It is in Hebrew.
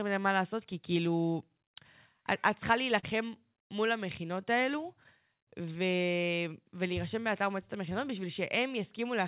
מדי מה לעשות, כי כאילו, את, את צריכה להילחם מול המכינות האלו, ו... ולהירשם באתר מועצת המכינות בשביל שהם יסכימו